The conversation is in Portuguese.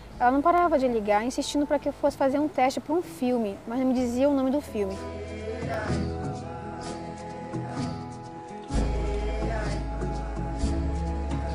Ela não parava de ligar, insistindo para que eu fosse fazer um teste para um filme, mas não me dizia o nome do filme.